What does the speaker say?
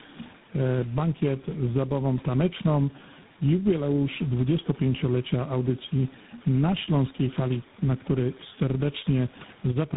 e, bankiet z zabawą taneczną, jubileusz 25-lecia audycji na Śląskiej Fali, na który serdecznie